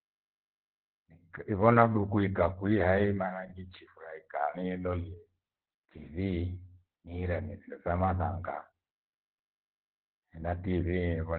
ivona mndu kuikakwia hii maana ngichifurai kanyi nitholie Tv nihire andu findo vya mathanga. Ena Tv nivone